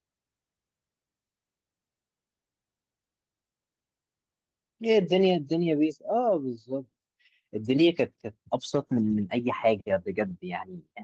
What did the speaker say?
هي الدنيا الدنيا بيس اه بالظبط الدنيا كانت كانت ابسط من من اي حاجه بجد يعني